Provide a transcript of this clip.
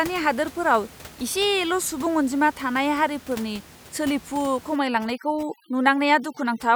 हादोरफोराव इसेल' सुबुं अनजिमा थानाय हारिफोरनि सोलिफु खमायलांनायखौ नुनांनाया दुखुनांथाव!